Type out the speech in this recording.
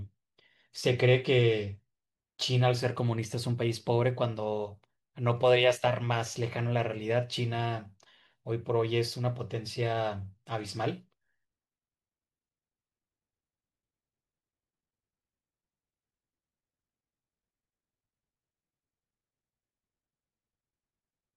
se cree que China, al ser comunista, es un país pobre cuando no podría estar más lejano a la realidad. China hoy por hoy es una potencia abismal.